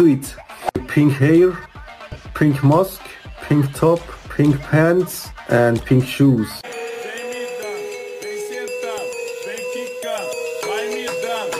it. Pink hair, pink mask, pink top, pink pants and pink shoes.